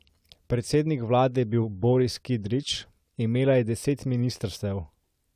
Predsednik vlade je bil Boris Kidrič, imela je deset ministrstev.